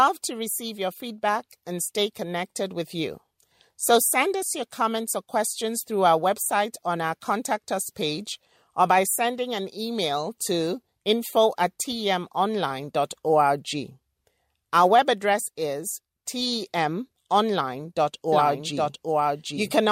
love to receive your feedback and stay connected with you. So send us your comments or questions through our website on our Contact Us page or by sending an email to info at org. Our web address is org. You can